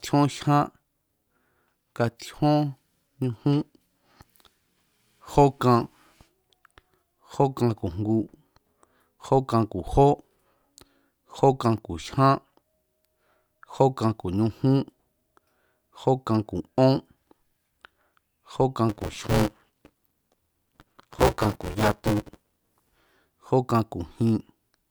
katjíón jyán, katjíón ñujún, jókan jokan ku̱ ngu, jókan ku̱ jó jókan ku̱ jyan, jókan ku̱ ñujún, jókan ku̱ ón, jókan ku̱ jyon, jókan ku̱ yatu, jókan ku̱ jin